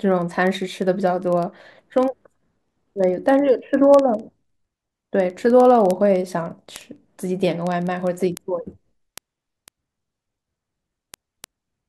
种餐食吃的比较多，中，对，但是吃多了，对，吃多了我会想吃自己点个外卖或者自己做一个